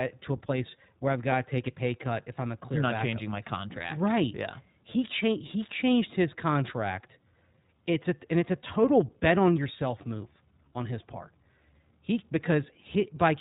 to a place where I've got to take a pay cut if I'm a clear. I'm not backup." changing my contract. Right. Yeah. He changed. He changed his contract it's a and it's a total bet on yourself move on his part. He because he, by